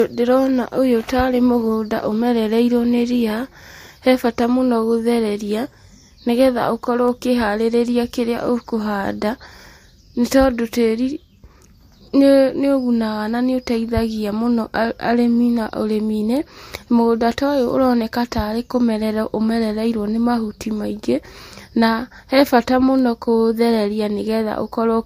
ndĩrona ũyũ tarĩ mũgũnda ũmerereirwo nĩ ria, he bata mũno gũthereria, nĩgetha ũkorwo ũkĩharĩrĩria kĩrĩa ũkũhanda, nĩ tondũ tĩri nĩ ũgunaga na nĩ ũteithagia mũno arĩmi na ũrĩmi-inĩ. Mũgũnda ta ũyũ ũroneka tarĩ kũmererwo ũmerereirwo nĩ mahuti maingĩ, na he bata mũno kũũthereria nĩgetha ũkorwo